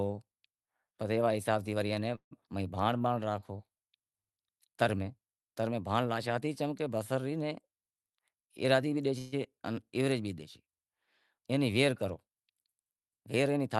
پسے ایوے حساب سیں مہیں بھانڑ بانڑ نانکھو تر میں، تر میں بھانڑ ناشاں تھی چم کہ بصر ری ایراضی بھی ڈیشے، ایوریج بھی ڈیشے اینی ویہر کرو، ویہر بھی